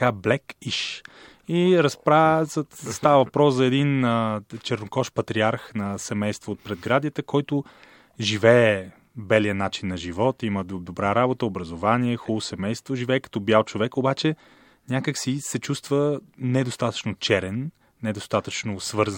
казва Black Ish. И разправя, става въпрос за един а, чернокош патриарх на семейство от предградията, който живее белия начин на живот, има добра работа, образование, хубаво семейство, живее като бял човек, обаче някак си се чувства недостатъчно черен, недостатъчно свързан